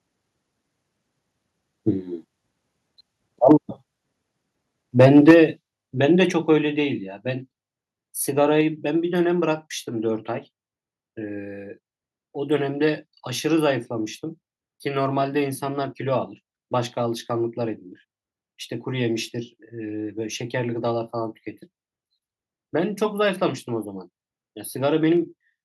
hmm. Vallahi ben de ben de çok öyle değil ya. Ben sigarayı ben bir dönem bırakmıştım 4 ay. Ee, O dönemde aşırı zayıflamıştım ki normalde insanlar kilo alır. Başka alışkanlıklar edinir. İşte kuru yemiştir, e, böyle şekerli gıdalar falan tüketir. Ben çok zayıflamıştım o zaman. Ya sigara benim